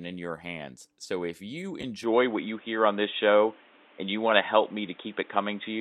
and in your hands. So if you enjoy what you hear on this show and you want to help me to keep it coming to